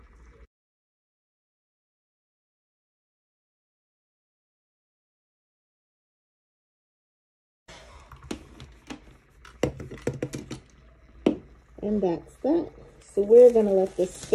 And that's that. So we're gonna let this spin